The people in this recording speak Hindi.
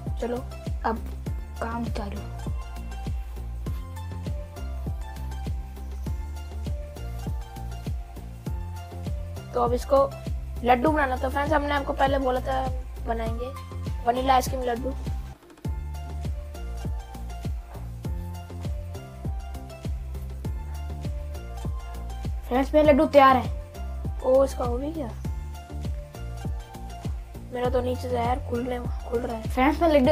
चलो अब काम चालू तो अब इसको लड्डू बनाना था फ्रेंड्स हमने आपको पहले बोला था बनाएंगे वनीला आइसक्रीम लड्डू फ्रेंड्स मेरे लड्डू तैयार है ओ इसका हो भी क्या मेरा तो नीचे से यार खुल रहे खुल रहा है फ्रेंड्स मेरा लड्डू